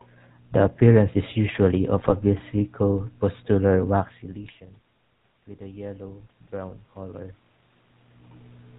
The appearance is usually of a vesico-pustular waxy lesion with a yellow brown colour.